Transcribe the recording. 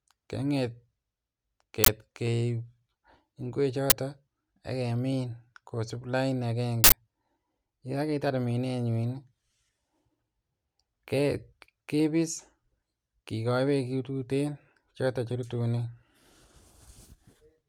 kenget keib inkwechoto ak Kemin kosib lain agenge yegagetar minenywan kibis kigoi beek chetuten choton cherutunen.